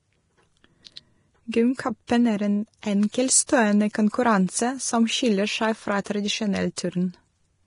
Gymcupen er en enkeltstående konkurranse som skiller seg fra tradisjonell turn.